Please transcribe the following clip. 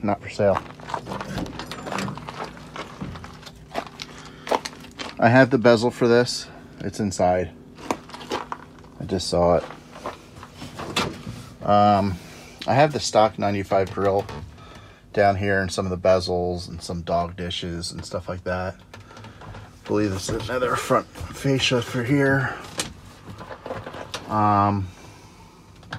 not for sale. I have the bezel for this. It's inside. I just saw it. Um, I have the stock 95 grill down here and some of the bezels and some dog dishes and stuff like that. I believe this is another front fascia for here. Um,